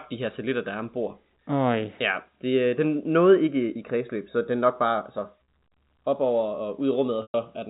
de her satellitter, der er ombord. Oj. Ja, det, øh, den nåede ikke i kredsløb, så den nok bare altså, op over og ud i rummet, og så er den